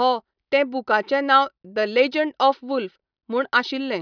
हो तें बुकाचें नांव 'द लॅजंड ऑफ वुल्फ ', म्हूण आशिल्लें.